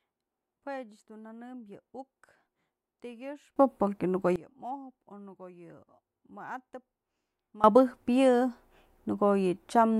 Jue ëch dun nënëm yë uk, ti'i kyëxpë porque në ko'o yë mojëp o në ko'o yë wa'atëp mabëj yë, në ko'o tyam